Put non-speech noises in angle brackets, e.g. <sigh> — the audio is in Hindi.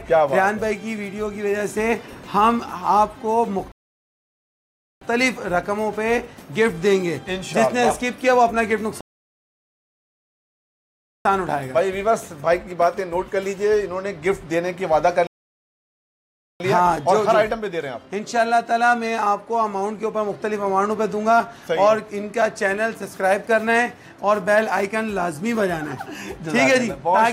रियान भाई की वीडियो की वजह से हम आपको मुख्तलिफ रकमों पे गिफ्ट देंगे जिसने स्किप किया वो अपना गिफ्ट नुकसान उठाएगा भाई विवर्स भाई की बातें नोट कर लीजिए इन्होंने गिफ्ट देने की वादा कर लिया हाँ, और हर आइटम पे दे रहे हैं आप इनशाला तला मैं आपको अमाउंट के ऊपर मुख्तलिफ अमाउंटों पे दूंगा और इनका चैनल सब्सक्राइब करना है और बेल आइकन लाजमी बजाना है <laughs> ठीक है जी ताकि